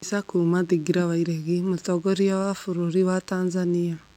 Mbica kuma thingira wa iregi, mũtongoria wa bũrũri wa Tanzania.